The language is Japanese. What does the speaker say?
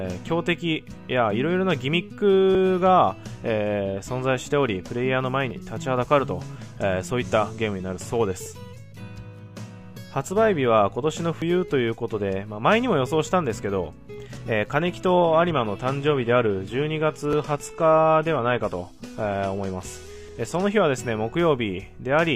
ー、強敵やいろいろなギミックが、えー、存在しており、プレイヤーの前に立ちはだかると、えー、そういったゲームになるそうです。発売日は今年の冬ということで、まあ、前にも予想したんですけど、えー、金木と有馬の誕生日である12月20日ではないかと、えー、思います。その日はですね、木曜日であり、